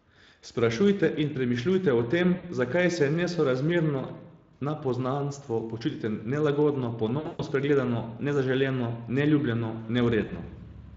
Sprašujte in premišljujte o tem, zakaj se, nesorazmerno na poznanstvo, počutite nelagodno, ponovno spregledano, nezaželeno, neljubljeno, nevredno ...